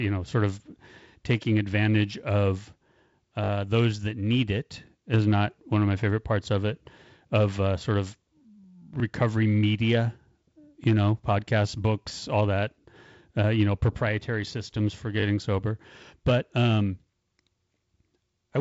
know sort of taking advantage of uh, those that need it is not one of my favorite parts of it of uh, sort of recovery media you know podcasts books all that uh, you know proprietary systems for getting sober but um, I